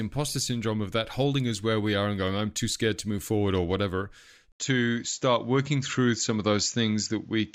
imposter syndrome of that holding us where we are and going, I'm too scared to move forward or whatever, to start working through some of those things that we